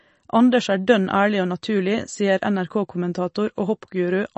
Anders er dønn ærlig og naturlig, sier NRK-kommentator og hoppguru